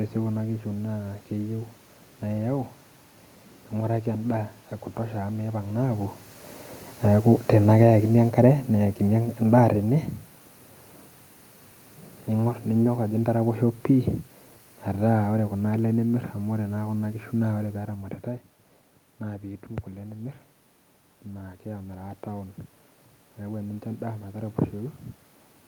ore si kuna kishu naa keyieu na yau, ning'uraki endaa ya kutosha amu mipang' naa apuo, neeku tene ake eekini enkare, neekini endaa tene, ninyok ajo intaraposho pi, metaa ore kuna ale nimir amu ore naa kuna kishu ore peramatitai, na pitum kule nimir, enaake amiraa taon, neeku enincho endaa metaraposhoyu,